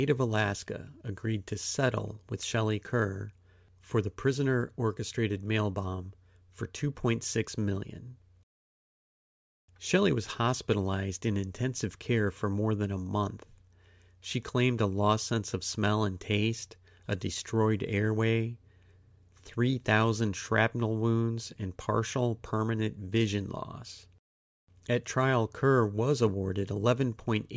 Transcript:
of Alaska agreed to settle with Shelley Kerr for the prisoner orchestrated mail bomb for 2.6 million. Shelley was hospitalized in intensive care for more than a month. She claimed a lost sense of smell and taste, a destroyed airway, 3,000 shrapnel wounds, and partial permanent vision loss. At trial Kerr was awarded 11.8